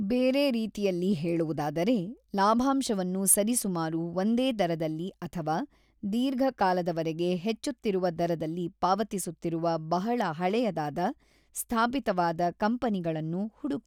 ಬೇರೆ ರೀತಿಯಲ್ಲಿ ಹೇಳುವುದಾದರೆ, ಲಾಭಾಂಶವನ್ನು ಸರಿಸುಮಾರು ಒಂದೇ ದರದಲ್ಲಿ ಅಥವಾ ದೀರ್ಘಕಾಲದವರೆಗೆ ಹೆಚ್ಚುತ್ತಿರುವ ದರದಲ್ಲಿ ಪಾವತಿಸುತ್ತಿರುವ ಬಹಳ ಹಳೆಯದಾದ, ಸ್ಥಾಪಿತವಾದ ಕಂಪನಿಗಳನ್ನು ಹುಡುಕಿ.